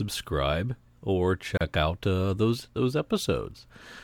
subscribe or check out uh, those those episodes.